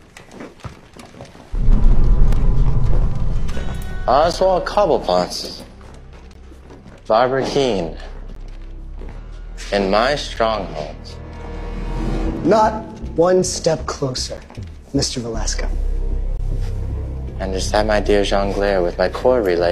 Oswald Cobblepot. Barbara Kean in my strongholds. Not one step closer, Mr. Valeska. And there's that my dear Jongleur with my core relay